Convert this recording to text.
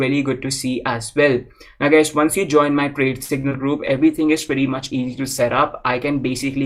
really good to see as well. Now, guys, once you join my trade signal group, everything is pretty much easy to set up. I can basically